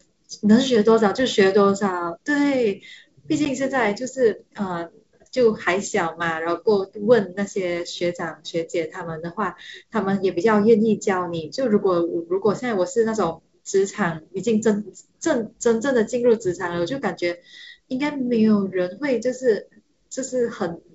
能学多少就学多少，对，毕竟现在就是呃。就还小嘛，然后过问那些学长学姐他们的话，他们也比较愿意教你。就如果如果现在我是那种职场已经真正真正的进入职场了，我就感觉应该没有人会就是就是很